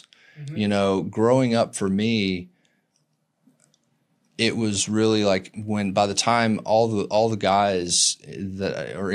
Mm-hmm. You know, growing up for me, it was really like when by the time all the all the guys that or